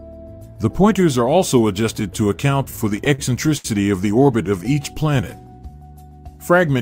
The pointers are also adjusted to account for the eccentricity of the orbit of each planet. Fragment